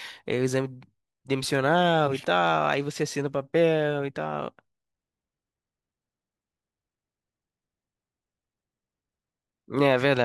é, o exame demissional e tal, aí você assina o papel e tal. É, verdade,